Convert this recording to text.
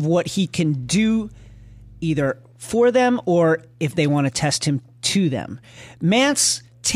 what he can do either for them or if they want to test him to them. Mance